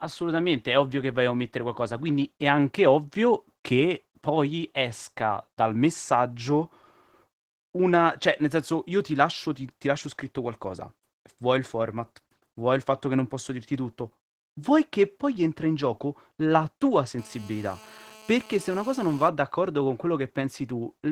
assolutamente, è ovvio che vai a omettere qualcosa, quindi è anche ovvio che poi esca dal messaggio una... cioè, nel senso, io ti lascio, ti, ti lascio scritto qualcosa, vuoi il format, vuoi il fatto che non posso dirti tutto, vuoi che poi entra in gioco la tua sensibilità. Perché se una cosa non va d'accordo con quello che pensi tu,